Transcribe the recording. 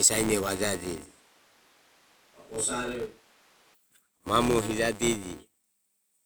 sienoho vajajeji. Arue osare amore hijadeje.